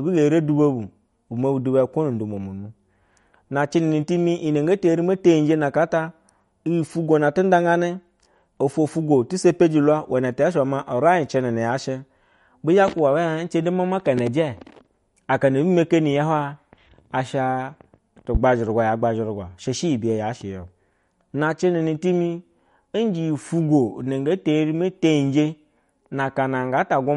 ebige eri odubo bu bo dubo ya ko nunu, na cenewe timi iyi ne ga te eri mate yije na akata yi fugwo na atinda nda gaga ofwo tu gwo etishapeji ulua wene tuya she we ma yi lenene yache bizha kuba kube hie nriba dema kana na je, akama ebi makeni ijya huwaye asha shɛ ye beye yashe yo na cenemi time nje yi fulona nge